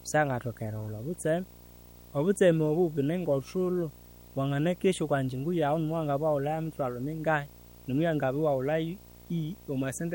syangathoka erighula obutseme. Obutseme obwu bune ngo thulhu. Wanganakesya okwa njingo yaghu namuwangabya iwaghulhayo mithwalhu mingahi nimuwangabya iwaghulha omwa sente